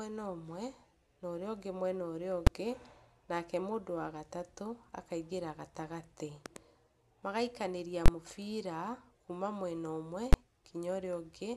mwena ũmwe na ũrĩa ũngĩ mwena ũrĩa ũngĩ, nake mũndũ wa gatatũ akaingĩra gatagatĩ. Magaikanĩria mũbira kuma mwena ũmwe kinya ũrĩa ũngĩ,